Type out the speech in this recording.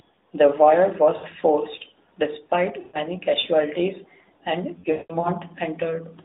The wire was forced, despite many casualties and Guillemont entered.